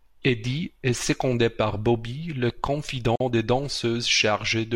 Eddie est secondé par Bobby, le confident des danseuses chargé de